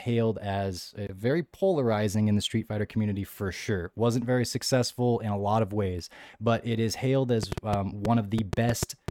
hailed as uh, very polarizing in the Street Fighter community for sure. Wasn't very successful in a lot of ways, but it is hailed as um, one of the best